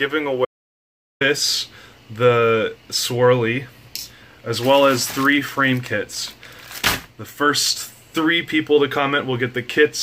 giving away this, the Swirlie, as well as three frame kits. The first three people to comment will get the kits.